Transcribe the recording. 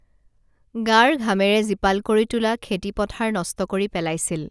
গাৰ ঘামেৰে জীপাল কৰি তোলা খেতি পথাৰ নষ্ট কৰি পেলাইছিল